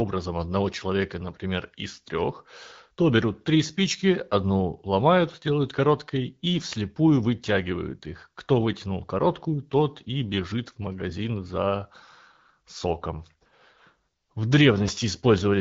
образом одного человека, например, из трех, то берут три спички, одну ломают, делают короткой и вслепую вытягивают их. Кто вытянул короткую, тот и бежит в магазин за соком. В древности использовались